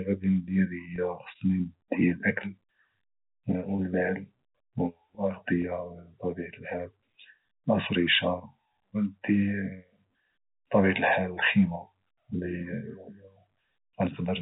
غادي ندير هي خصني ندي الأكل او المال او الأغطية بطبيعة الحال الأفرشة او غندي بطبيعة الحال الخيمة اللي غنقدر